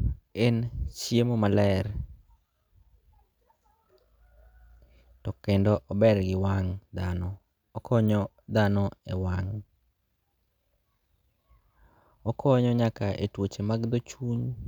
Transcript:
en chiemo maler to kendo ober gi wang' thano, okonyo thano e wang', okonyo nyaka e twoche mag tho chuny